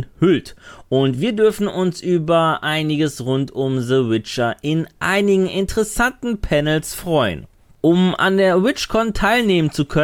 enthüllt. Und wir dürfen uns über einiges rund um The Witcher in einigen interessanten Panels freuen. Um an der WitchCon teilnehmen zu